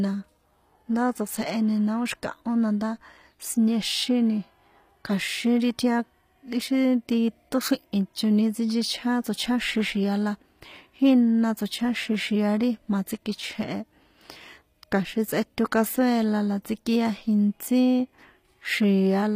ndá tsotsjeheni na ndá tsotsjeheni na ó xi̱kahó na ndá siniexíni kja̱xin ri tjian ixi ti tóxríhi̱choni sinchechján tsochjáxin xia la jína tsochjáxin xia ri ijma̱ tsíkichje kja̱xin tsꞌeto cazuela la tsikia jintsí xia